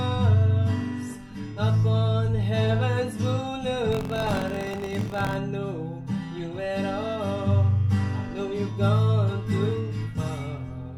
Up on heaven's boulevard, and if I know you at all.